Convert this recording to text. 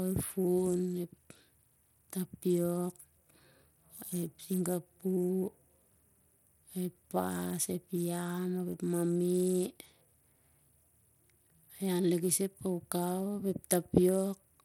ep fun ep tapiok ep singapu ep pas ep yam ap ep mami.